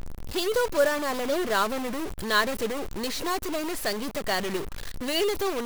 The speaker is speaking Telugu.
హిందూ పురాణాలలో రావణుడు, నారదుడు నిష్ణాతులైన సంగీతకారులు, వీణతో